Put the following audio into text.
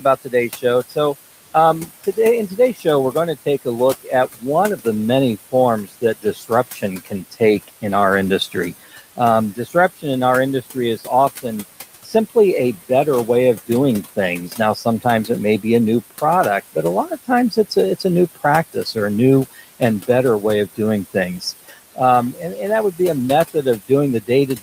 about today's show. So, um, today, in today's show, we're going to take a look at one of the many forms that disruption can take in our industry. Um, disruption in our industry is often simply a better way of doing things. Now, sometimes it may be a new product, but a lot of times it's a it's a new practice or a new and better way of doing things. Um, and and that would be a method of doing the day to